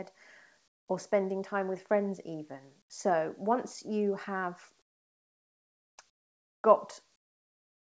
or spending time with friends, even. So, once you have got